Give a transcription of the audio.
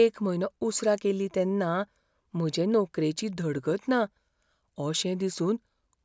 एक म्हयनो उसरां केल्ली तेन्ना म्हजे नोकरेची धडगत ना अशें दिसून